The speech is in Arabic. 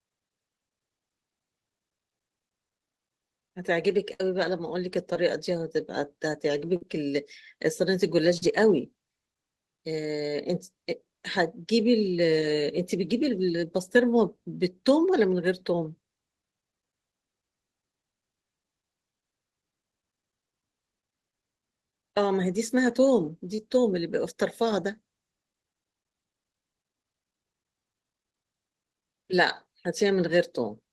هتعجبك قوي بقى لما اقول لك الطريقة دي هتبقى هتعجبك ال- صينية الجلاش دي قوي آه، انت هتجيبي ال... انت بتجيبي البسطرمة بالثوم ولا من غير ثوم اه ما هي دي اسمها توم دي التوم اللي بيبقى في طرفها ده لا حتسويها من غير توم